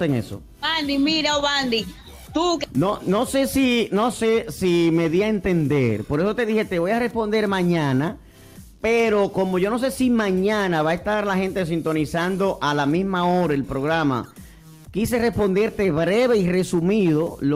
en eso. Bandy, mira, Bandy, no, no sé si, no sé si me di a entender. Por eso te dije, te voy a responder mañana. Pero como yo no sé si mañana va a estar la gente sintonizando a la misma hora el programa, quise responderte breve y resumido lo